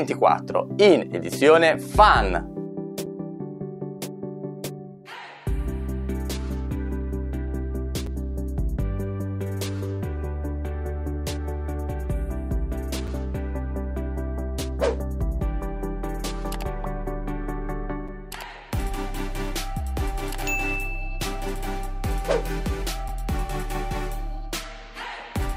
23-24 in edizione Fan Bye.